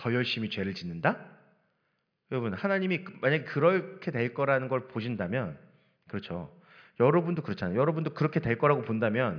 더 열심히 죄를 짓는다? 여러분 하나님이 만약에 그렇게 될 거라는 걸 보신다면 그렇죠. 여러분도 그렇잖아요. 여러분도 그렇게 될 거라고 본다면